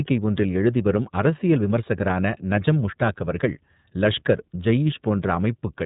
ஒன்றில், எழுதிவரும் அரசியல் விமர்சகரான நஜம் முஷ்டாகவர்கள், லஷ்கர், ஜெயீஷ் போன்ற அமைப்புக்கள்,